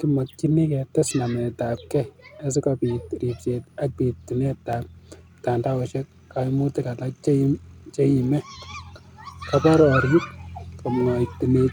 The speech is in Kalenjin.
Kimakchini ketes namet ap kei asigobiit riibseet ak biitunt ap mtandaoak kaimutik alak cheiimi koborioik," komwachineechi